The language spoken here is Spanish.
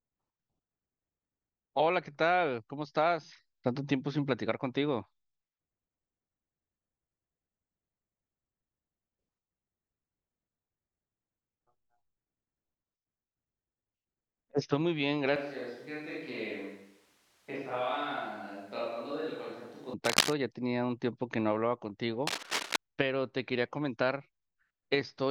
Hola, ¿qué tal? ¿Cómo estás? Tanto tiempo sin platicar contigo. Estoy muy bien, gracias. Fíjate que estaba tratando de localizar tu contacto, ya tenía un tiempo que no hablaba contigo, pero te quería comentar, estoy